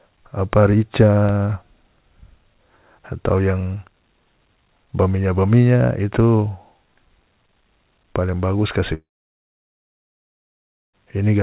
apa rica atau yang ba minya ba minya itu paling bagus kase ini